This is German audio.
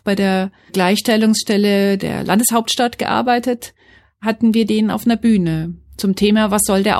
bei der Gleichstellungsstelle der Landeshauptstadt gearbeitet. Hatten wir den auf einer Bühne zum Thema Was soll der